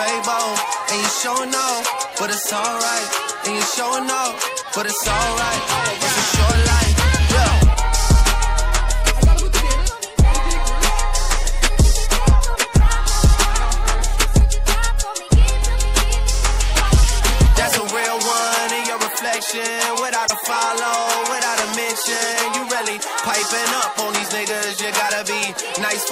Fabo and you showing off, but it's alright. And you showing off, but it's alright. It's a short life, yeah. That's a real one in your reflection. Without a follow, without a mention, you really piping up on these niggas. You got Nice